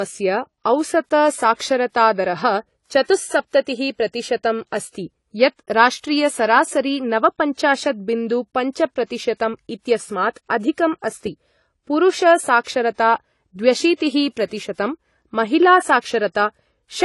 औसतसाक्षरतादरः चतुःसप्ततिःप्रतिशतम् अस्ति, यत् राष्ट्रियसरासरी नवपञ्चाशत् बिन्दु पञ्चप्रतिशतम् इत्यस्मात् अधिकम् अस्ति, पुरुषसाक्षरता द्व्यशीतिःप्रतिशतम्, महिलासाक्षरता